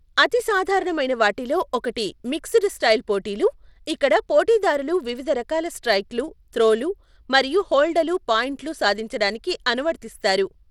అతి సాధారణమైన వాటిల్లో ఒకటి మిక్స్డ్ స్టైల్ పోటీలు, ఇక్కడ పోటీదారులు వివిధ రకాల స్ట్రైక్లు, త్రోలు, మరియు హోల్డలు పాయింట్లు సాధించడానికి అనువర్తిస్తారు .